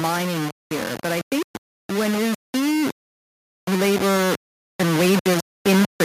linings here, but I think when we see labor and wages